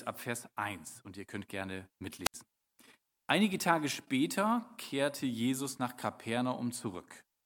ab Vers 1 und ihr könnt gerne mitlesen. Einige Tage später kehrte Jesus nach Kapernaum zurück.